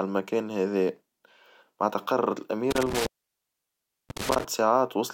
عالمكان هذا معنتها تقرر الأميرة ساعات